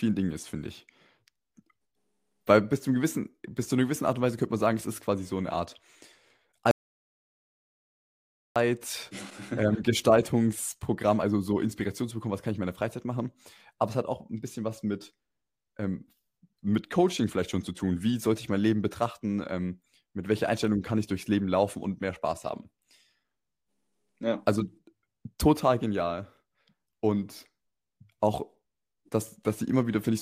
vielen Dingen ist, finde ich. Weil bis, zum gewissen, bis zu einer gewissen Art und Weise könnte man sagen, es ist quasi so eine Art Freizeitgestaltungsprogramm, ähm, also so Inspiration zu bekommen, was kann ich in meiner Freizeit machen. Aber es hat auch ein bisschen was mit, ähm, mit Coaching vielleicht schon zu tun. Wie sollte ich mein Leben betrachten? Ähm, mit welcher Einstellung kann ich durchs Leben laufen und mehr Spaß haben? Ja. Also total genial. Und auch, dass, dass sie immer wieder, finde ich,